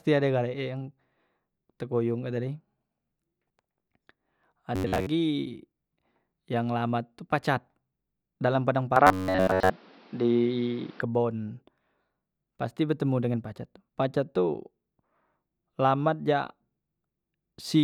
ade gale e yang tekoyong kak tadi. Ade lagi yang lambat tu pacat dalam padang para banyak nian pacat di kebon pasti betemu dengan pacat, pacat tu lambat cak